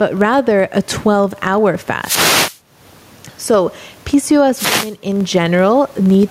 but rather a 12 hour fast. So, PCOS women in general need